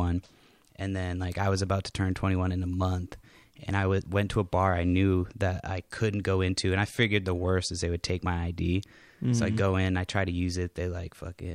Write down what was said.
and then like I was about to turn 21 in a month, and I w- went to a bar I knew that I couldn't go into, and I figured the worst is they would take my ID. Mm-hmm. So I mm-hmm. go in, I try to use it. They like fucking